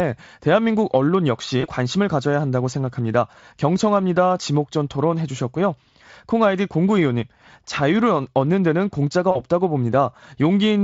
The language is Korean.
대한민국 언론 역시 관심을 가져야 한다고 생각합니다. 경청합니다. 지목전 토론 해주셨고요. 콩아이디 공구이호님, 자유를 얻는 데는 공짜가 없다고 봅니다. 용기 있는